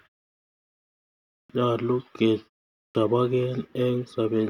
Nyalu kechopokee eng' sobenyo